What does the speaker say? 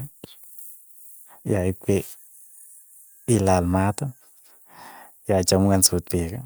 ya ikwee, ilal maat, yachamukansot peek,